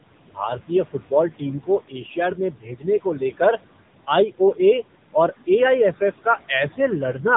भारतीय football team को Asiad में भेजने को लेकर आई. ओ. ए. और ए. आई. एफ. एफ़. का ऐसे लड़ाना